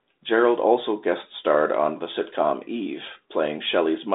Jerald also guest-starred on the sitcom "Eve", playing Shelly's